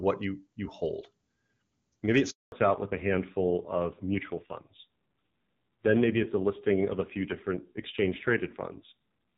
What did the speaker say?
what you you hold. Maybe it starts out with a handful of mutual funds. Then maybe it's a listing of a few different exchange traded funds.